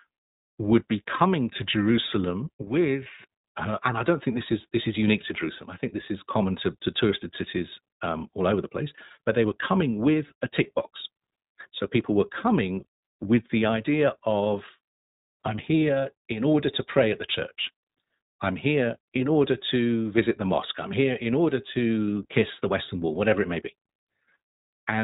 would be coming to Jerusalem with, uh, and I don't think this is this is unique to Jerusalem. I think this is common to, to touristed cities um, all over the place. But they were coming with a tick box, so people were coming with the idea of, I'm here in order to pray at the church. I'm here in order to visit the mosque. I'm here in order to kiss the Western Wall, whatever it may be.